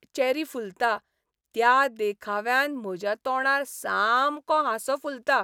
Cherry फुलता त्या देखाव्यान म्हज्या तोंडार सामको हांसो फुलता .